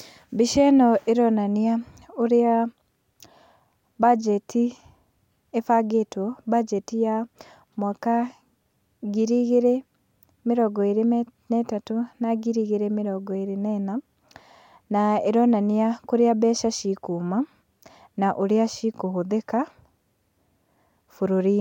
Mbica ĩno ĩronania ũrĩa banjeti ĩbangĩtwo, banjeti ya mwaka ngiri igĩrĩ mĩrongo ĩrĩ na ĩtatũ na ngiri igĩrĩ mĩrongo ĩrĩ na ĩna, na ĩronania kũrĩa mbeca ci kuma na ũrĩa cikũhũthĩka bũrũri-inĩ.